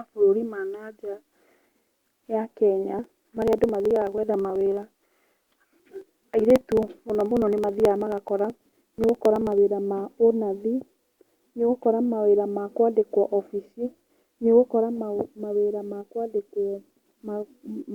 mabũrũri ma na nja ya Kenya, marĩa andũ mathiaga gwetha mawĩra, airĩtu mũno mũno nĩ mathiaga magakora, nĩ ũgũkora mawĩra ma ũnathi, nĩ ũgũkora mawĩra ma kwandĩkwo obici, nĩ ũgũkora mawĩra ma kwandĩkwo